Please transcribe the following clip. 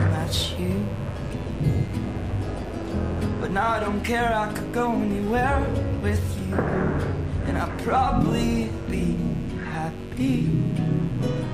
met you. But now I don't care, I could go anywhere with you. And I'd probably be happy.